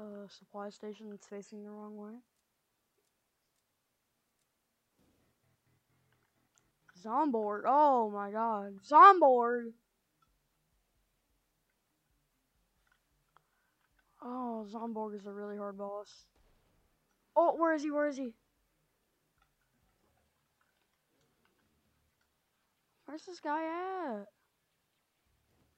a uh, supply station that's facing the wrong way. Zomborg. Oh my god. Zomborg! Oh, Zomborg is a really hard boss. Oh, where is he? Where is he? Where's this guy at?